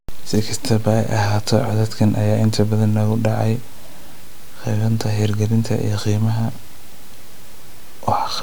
Si kastaba ha ahaatee, codadkan ayaa inta badan lagu dayacay qaabaynta, hirgelinta, iyo qiimaynta